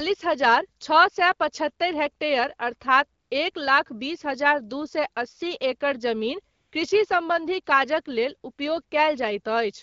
हजार छओ सए पचहत्तरि हेक्टेयर अर्थात एक लाख बीस हजार दू सए अस्सी एकड़ जमीन, कृषि सम्बन्धी काजक लेल, उपयोग कयल जाइत अछि।